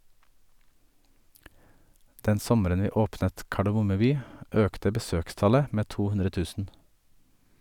Den sommeren vi åpnet "Kardemomme by" økte besøkstallet med 200 000.